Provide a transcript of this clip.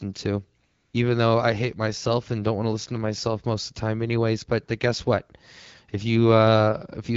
to, even though I hate myself and don't want to listen to myself most of the time, anyways. But guess what? If you uh, if you